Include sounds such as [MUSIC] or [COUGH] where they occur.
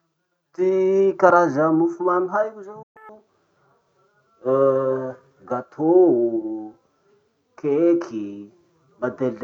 Ty karaza mofomamy haiko zao: [HESITATION] gateau, cake,